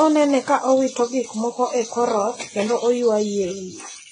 onene ka owito gikmoko e kor ot kendo oywa yie wiya.